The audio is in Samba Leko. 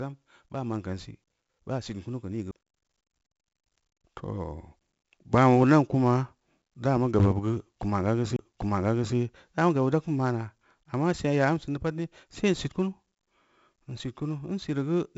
ba’a ma’an ka’an sii ba’a san kunu’u ka nii gə toh ba’a o ndaan kuma daa ma gaa bə gə kum ma’a ga’a ga sé da’a ma ga’a bə da’a kan ma’ana’a amma sen ya’a am san də pa’at dai sé am sitkuma nu’u ən sitkunu’u ən siirii gə